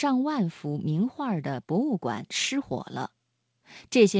上万幅名画的博物馆失火了，这些